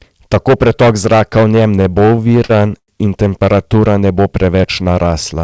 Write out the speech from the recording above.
Tako pretok zraka v njem ne bo oviran in temperatura ne bo preveč narasla.